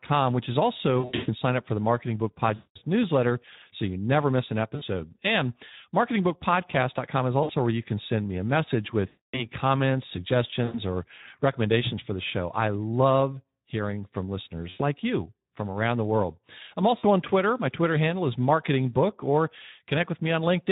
which is also where you can sign up for the Marketing Book Podcast newsletter so you never miss an episode. And marketingbookpodcast.com is also where you can send me a message with comments, suggestions, or recommendations for the show. I love hearing from listeners like you from around the world. I'm also on Twitter. My Twitter handle is Marketing Book, or connect with me on LinkedIn.